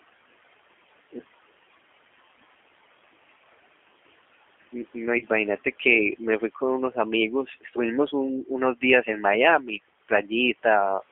N- No, imagínate que me fui con unos amigos, estuvimos un- unos días en Miami, playita,